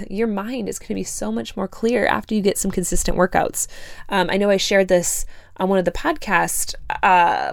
your mind is going to be so much more clear after you get some consistent workouts. Um, I know I shared this on one of the podcasts, uh,